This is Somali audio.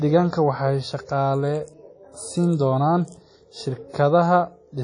deegaanka waxay shaqaale siin doonaan shirkadaha